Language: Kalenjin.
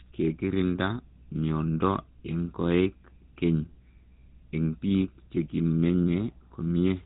kekirindaa miondoo eng koek keny eng piik chekimenyee komie